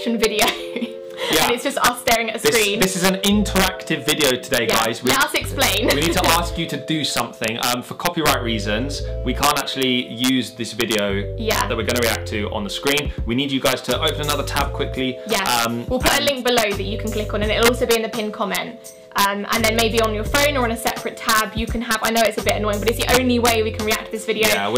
video. yeah. And it's just us staring at a this, screen. This is an interactive video today, yeah. guys. We, Let us explain. we need to ask you to do something. Um, for copyright reasons, we can't actually use this video yeah. that we're going to react to on the screen. We need you guys to open another tab quickly. Yeah. Um, we'll put a link below that you can click on and it'll also be in the pinned comment. Um, and then maybe on your phone or on a separate tab, you can have, I know it's a bit annoying, but it's the only way we can react to this video. Yeah, we're